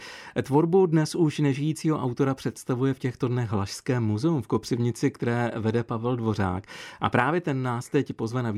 Tvorbu dnes už nežijícího autora představuje v těchto dnech Lašské muzeum v Kopřivnici, které vede Pavel Dvořák. A právě ten nás teď pozve na